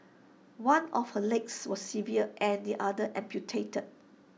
one of her legs was severed and the other amputated